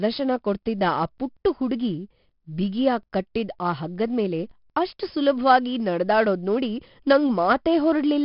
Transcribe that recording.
ಪ್ರದರ್ಶನ ಕೊಡ್ತಿದ್ದ ಆ ಪುಟ್ಟು ಹುಡ್ಗಿ ಬಿಗಿಯಾಗ್ ಕಟ್ಟಿದ್‌ ಆ ಹಗ್ಗದ್ಮೇಲೆ ‌ಅಷ್ಟ್ ಸುಲಭ್ವಾಗಿ ನಡ್ದಾಡೋದ್ನೋಡಿ ನಂಗೆ ಮಾತೇ ಹೊರಡ್ಲಿಲ್ಲ.